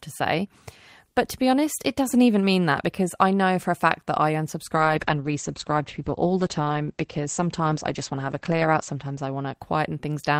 to say. But to be honest, it doesn't even mean that because I know for a fact that I unsubscribe and resubscribe to people all the time because sometimes I just want to have a clear out. Sometimes I want to quieten things down